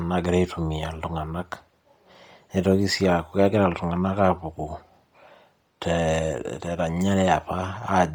nagira aitumia iltung'ana neitoki sii aku kegira iltung'ana apukoo te ranyare